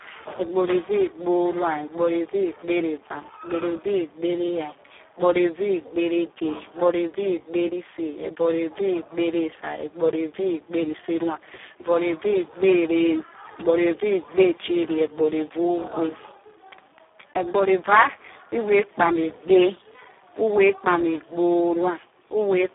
egbori eva igborua, egbori eva igbe eva, egbori eva igbe era, egbori eva igbe edge, egbori eva igbe ise̱, egbori eva igbe esa̱, egbori eva igbe iserua, egbori eva igbe ere, egbori eva igbe itchiri, egbori eva uwe, egbori eva uwe ikpami igbe̱, uwe ikpami ugorua̱, uwe̱